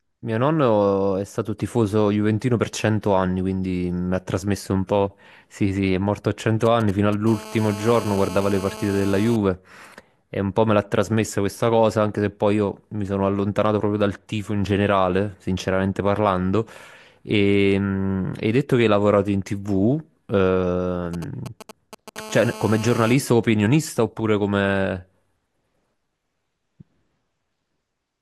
mio nonno è stato tifoso juventino per 100 anni, quindi mi ha trasmesso un po'. Sì, sì, è morto a 100 anni, fino all'ultimo giorno guardava le partite della Juve e un po' me l'ha trasmessa questa cosa, anche se poi io mi sono allontanato proprio dal tifo in generale, sinceramente parlando. E, mm, hai detto che hai lavorato in TV, ehm, cioè come giornalista o opinionista oppure come...